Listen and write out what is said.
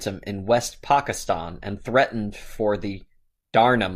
in West Pakistan and threatened for the "Dharna"